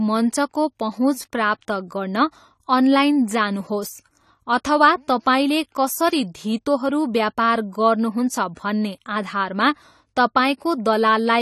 मञ्चको पहुँच प्राप्त गर्न अनलाइन जानुहोस् अथवा तपाईँले कसरी धितोहरू व्यापार गर्नुहुन्छ भन्ने आधारमा तपाईँको दलाललाई